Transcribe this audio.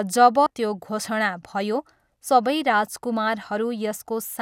जब त्यो घोषणा भयो, सबै राजकुमारहरू यसको